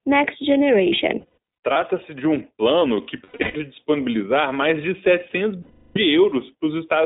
Next Generation. Trata-se de um plano que pretende disponibilizar mais de 700 de euros para os